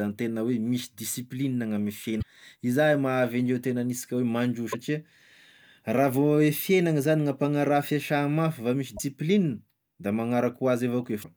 da tena hoe misy discipline gn'ame fiaignandreo, izay mahavy indreo tena hanisika hoe mandroso satria raha vao e fiaignana zany gn'ampiaraha fiasa-mafy va misy discipline da manaraky hoazy avao koa e